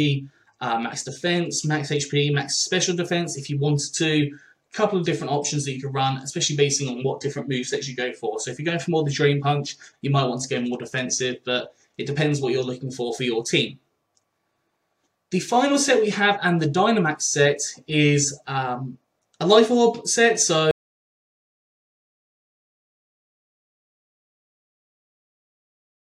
uh, max defense, max HP, max special defense if you wanted to. A couple of different options that you could run, especially basing on what different movesets you go for. So if you're going for more the Drain Punch, you might want to go more defensive, but it depends what you're looking for for your team. The final set we have, and the Dynamax set, is um, a Life Orb set, so